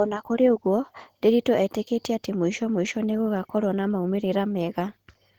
Ona kũrĩ ũguo ,Nderitu etĩketie atĩ mũico mũico nĩgũgakorwo na maumerera mega